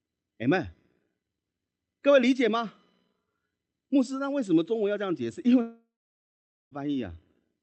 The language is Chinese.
阿门。各位理解吗？牧师，那为什么中文要这样解释？因为翻译啊。